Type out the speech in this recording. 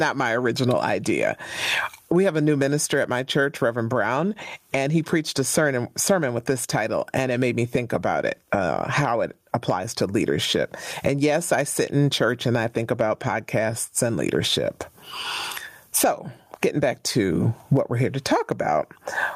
not my original idea. We have a new minister at my church, Reverend Brown, and he preached a sermon, sermon with this title, and it made me think about it, uh, how it applies to leadership. And yes, I sit in church and I think about podcasts and leadership. So, getting back to what we're here to talk about,